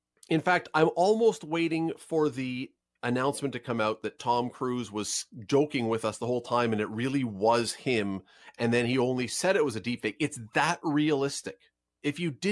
In fact, I'm almost waiting for the announcement to come out that Tom Cruise was joking with us the whole time and it really was him. And then he only said it was a deepfake. It's that realistic. If you